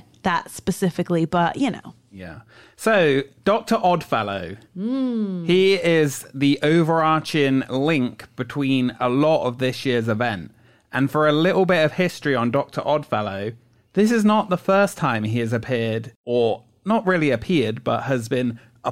that specifically, but you know. Yeah. So, Dr. Oddfellow, mm. he is the overarching link between a lot of this year's event. And for a little bit of history on Dr. Oddfellow, this is not the first time he has appeared, or not really appeared, but has been a